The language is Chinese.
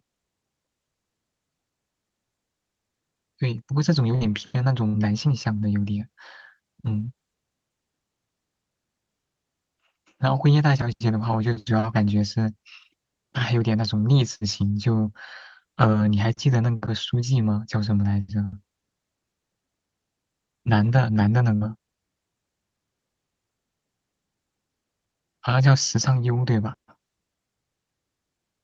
对，不过这种有点偏那种男性向的有点。嗯，然后《辉夜大小姐》的话，我就主要感觉是她还有点那种励志型，就呃，你还记得那个书记吗？叫什么来着？男的，男的那个好像叫时尚优，对吧？